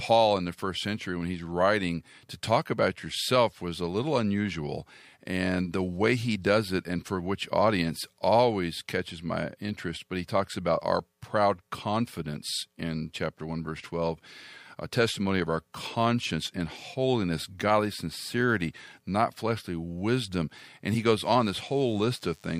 Paul in the first century, when he's writing, to talk about yourself was a little unusual. And the way he does it, and for which audience, always catches my interest. But he talks about our proud confidence in chapter 1, verse 12 a testimony of our conscience and holiness, godly sincerity, not fleshly wisdom. And he goes on this whole list of things.